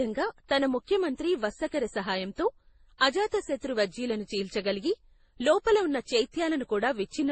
విధంగా, తన ముఖ్యమంత్రి వస్సకర సహాయంతో, అజాతశత్రు వజ్జీలను చీల్చగలిగి, లోపల ఉన్న చైత్యాలను కూడా విచ్ఛిన్నం